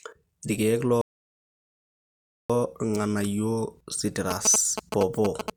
ilkiek loo ilganayio-sitiras ,popoo